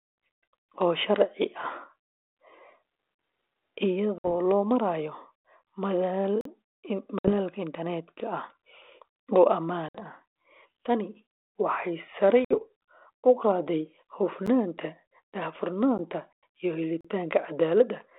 oo sharci ah iyadoo loo marayo madal internet-ka ah oo ammaan ah. Tani waxay sare u qaaday hufnaanta, daahfurnaanta, iyo helitaanka cadaaladda,